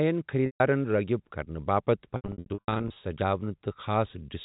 نَٮ۪ن خٔریٖدارَن رٲغِب کرنہٕ باپتھ پنُن دُکان سجاونہٕ تہٕ خاص